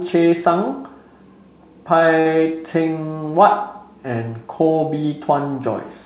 Che Sang Phay Teng Whatt and Koh Bee Tuan Joyce